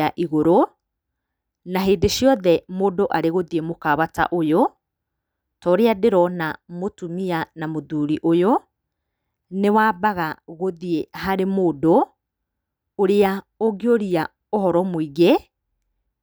igũrũ, na hĩndĩ ciothe mũndũ arĩ gũthiĩ mũkawa ta ũyũ, ta ũrĩa ndĩrona mũtumia na mũthũri ũyũ, nĩ wambaga gũthiĩ harĩ mũndũ, ũrĩa ũngĩũria ũhoro mũingĩ,